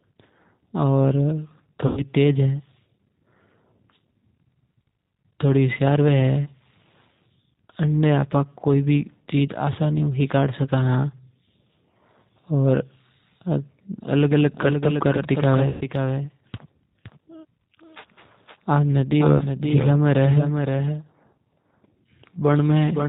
और तेज है और थोड़ी हुशियार वे है। अने आपा कोई भी चीज आसानी हु हिकाड़ सका है। और अलग-अलग करतब कर दिखावे है। यो नदी और झीला में रह बणमें